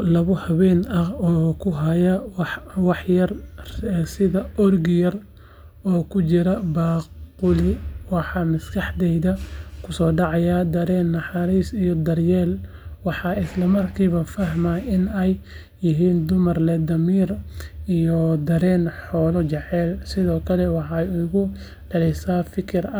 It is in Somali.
laba haween ah oo ku haya waxyar sida orgi yar oo ku jira baaquli waxaa maskaxdayda kusoo dhacaya dareen naxariis iyo daryeel waxaan isla markiiba fahmaa in ay yihiin dumar leh damiir iyo dareen xoolo jaceyl sidoo kale waxay igu dhalisaa fikir